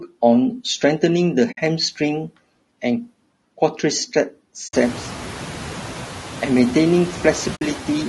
on strengthening the hamstring and quadriceps and maintaining flexibility